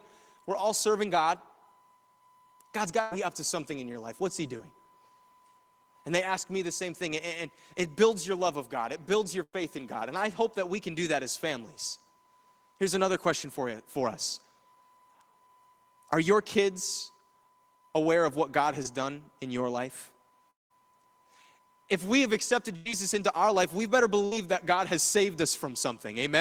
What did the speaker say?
we're all serving God. God's got to be up to something in your life. What's He doing? And they ask me the same thing. And it builds your love of God, it builds your faith in God. And I hope that we can do that as families. Here's another question for, you, for us Are your kids aware of what God has done in your life? If we have accepted Jesus into our life, we better believe that God has saved us from something. Amen?